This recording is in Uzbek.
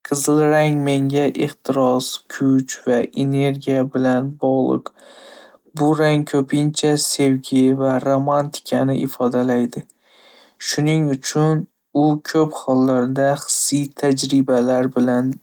Qizil rang menga ehtiros, kuch va energiya bilan bog'liq. Bu rang ko'pincha sevgi va romantikani ifodalaydi, shuning uchun u ko'p hollarda hissiy tajribalar bilan